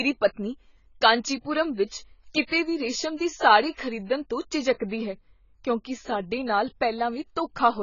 ਪਤਨੀ ਕਾਂਚੀਪੁਰਮ ਵਿੱਚ ਕਿਤੇ ਵੀ ਰੇਸ਼ਮ ਦੀ ਸਾੜੀ ਖ਼ਰੀਦਣ ਤੋਂ ਝਿਜਕਦੀ ਹੈ ਕਿਉਂਕਿ ਸਾਡੇ ਨਾਲ ਪਹਿਲਾਂ ਵੀ ਧੋਖਾ